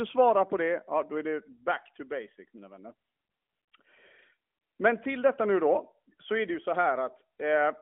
svara på det, ja, då är det back to basic, mina vänner. Men till detta nu då, så är det ju så här att eh,